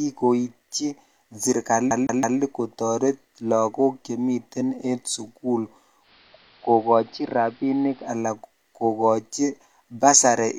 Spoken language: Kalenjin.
nekikoityi serikali kotoret lokok chemiten en sukul kokochi rabinik alaa kokochi basari